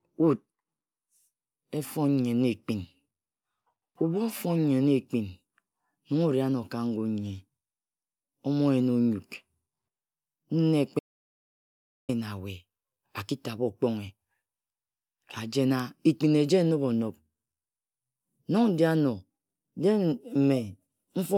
wut efon nyen ekpun Ebhu ofon nyen ekpin, nong ori ano ka ngun nyi. omogen onyuk. Nne kpe na-we, akitabhe Okponghe. Ka jene, ekpin eje enob-onob. Nong ndi ano de mme nfon